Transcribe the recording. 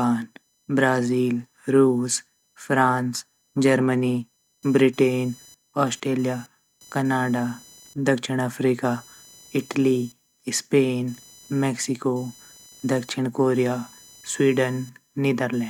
ब्राज़ील, रुस, France, Germany, Britain, Australia, Canada, दक्षिण Africa, Italy, Spain, Mexico, दक्षिण कोरिया, स्वीडन, नीदरलैंड।